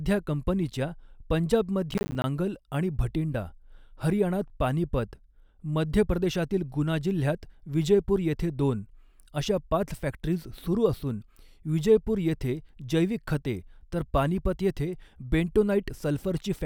सध्या कंपनीच्या, पंजाबमध्ये नांगल आणि भटिंडा, हरीयाणात पानीपत, मध्यप्रदेशातील गुना जिल्ह्यात विजयपूर येथे दोन, अशा पाच फ़ॅक्टरीज सुरू असून विजयपूर येथे जैविक खते तर पानीपत येथे बेंटोनाईट सल्फरची